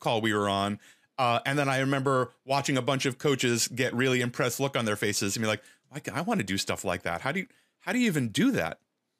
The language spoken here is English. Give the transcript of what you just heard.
call we were on. Uh, and then I remember watching a bunch of coaches get really impressed look on their faces and be like, like I want to do stuff like that. How do you how do you even do that?